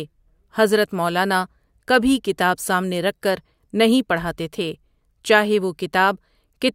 حضرت مولاناؒ کبھی کتاب سامنے رکھ کر نہیں پڑھاتے تھے، چاہے وہ کتاب